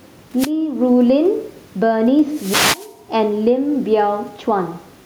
Li Rulin Bernice Wong and Lim Biow Chuan